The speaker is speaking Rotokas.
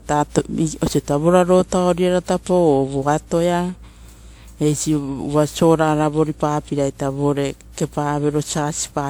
ora tapo vo vo uvuapa tapi eisi uva ravireopara uva vara eva voripaiveira, vore kaparai avero siasipasa.